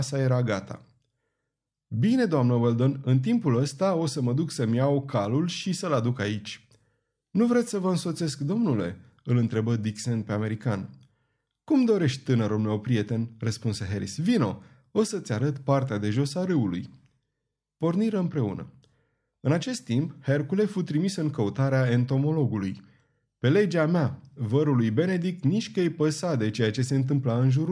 era gata. Bine, doamnă Weldon, în timpul ăsta o să mă duc să-mi iau calul și să-l aduc aici. Nu vreți să vă însoțesc, domnule?" îl întrebă Dixon pe american. Cum dorești, tânărul meu prieten?" răspunse Harris. Vino, o să-ți arăt partea de jos a râului." Porniră împreună. În acest timp, Hercule fu trimis în căutarea entomologului. Pe legea mea, vărului Benedict nici că-i păsa de ceea ce se întâmpla în jurul